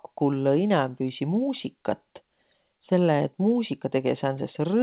kullõ inämbüisi muusikat, selle et muusiga tege sääntses